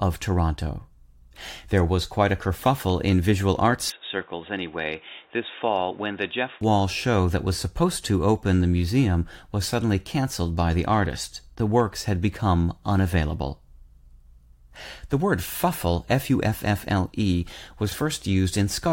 of Toronto. There was quite a kerfuffle in visual arts circles, anyway, this fall when the Jeff Wall show that was supposed to open the museum was suddenly cancelled by the artist. The works had become unavailable. The word fuffle, F U F F L E, was first used in Scottish